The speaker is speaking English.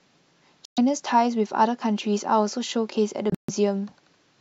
China's ties with other countries are also showcased at the museum